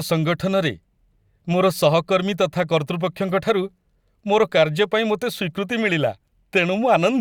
ସଙ୍ଗଠନରେ, ମୋର ସହକର୍ମୀ ତଥା କର୍ତ୍ତୃପକ୍ଷଙ୍କଠାରୁ, ମୋର କାର୍ଯ୍ୟ ପାଇଁ ମୋତେ ସ୍ୱୀକୃତି ମିଳିଲା, ତେଣୁ ମୁଁ ଆନନ୍ଦିତ।